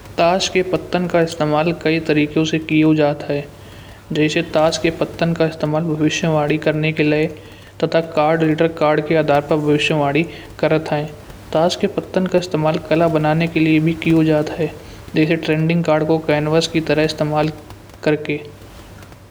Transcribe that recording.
ताश के पत्तन का इस्तेमाल कई तरीके से कियो जाते हैं जैसे ताश के पत्तन का इस्तेमाल भविष्यवाणी करने के लिए। तथा कार्ड रीडर कार्ड के आधार पर भविष्यवाणी करता है। ताश के पत्तन का इस्तेमाल कला बनाने के लिए भी कियो जात है। जैसे ट्रेंडिंग कार्ड को कैनवास की तरह इस्तेमाल करके।